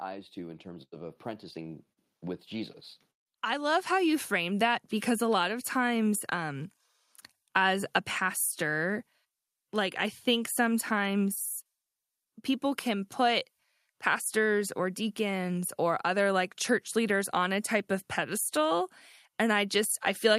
eyes to in terms of apprenticing with Jesus. I love how you framed that because a lot of times um as a pastor like I think sometimes people can put pastors or deacons or other like church leaders on a type of pedestal. And I just, I feel like